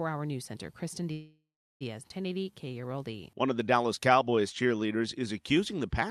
Hour News Center, Kristen Diaz, 1080 KRLD. One of the Dallas Cowboys cheerleaders is accusing the